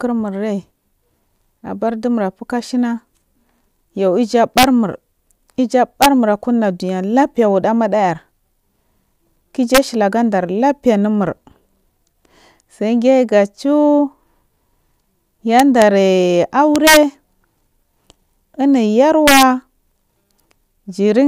abardi mura fukushiya yuu yaɓarmur kiya ɓarmu nura kuwdinga leɓafw, wudimaɗa ar. Jangeyu gachiw yandar aure aure